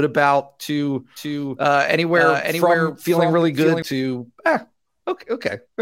about to uh, anywhere from feeling really good to eh, okay okay they're